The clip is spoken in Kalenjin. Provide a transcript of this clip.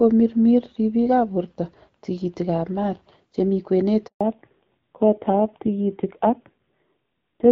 komirmir ribikab borto tikitikab maat chemi kwenetab kotab tikitik ak